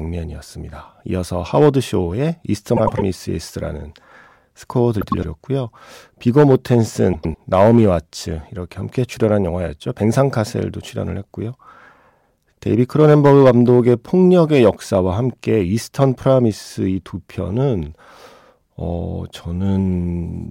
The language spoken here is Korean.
장면이었습니다. 이어서 하워드 쇼의 이스턴 프라미스 에스라는 스코어 들려드렸고요. 비거 모텐슨, 나오미 와츠 이렇게 함께 출연한 영화였죠. 벤상 카셀도 출연을 했고요. 데이비 크로넨버그 감독의 폭력의 역사와 함께 이스턴 프라미스 이 두 편은 어 저는